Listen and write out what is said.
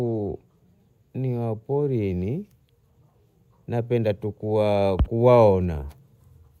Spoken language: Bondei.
ni wapolini napenda tu kuwa kuwaona,